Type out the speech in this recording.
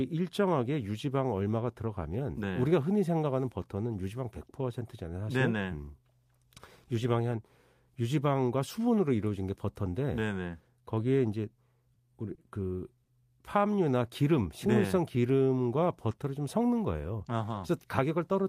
일정하게 유지방 얼마가 들어가면 네. 우리가 흔히 생각하는 버터는 유지방 100%잖아요. 사실 네네. 음. 유지방이 한 유지방과 수분으로 이루어진 게 버터인데 네네. 거기에 이제 우리 그 팜유나 기름, 식물성 네. 기름과 버터를 좀 섞는 거예요. 아하. 그래서 가격을